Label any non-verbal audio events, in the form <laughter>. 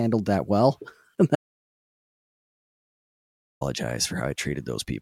handled that well. <laughs> and then apologize for how I treated those